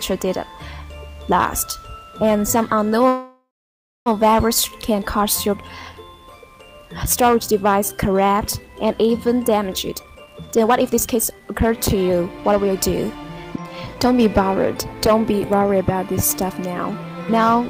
your data lost and some unknown virus can cause your storage device corrupt and even damage it. Then what if this case occurred to you? What will you do? Don't be bothered. Don't be worried about this stuff now. Now,